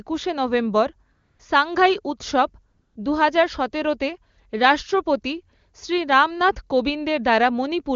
একুশে নভেম্বর, সাঙ্গাই উৎসব দুহাজার সতেরো তে রাষ্ট্রপতি শ্রী রামনাথ কোবিন্দের দ্বারা মণিপুরে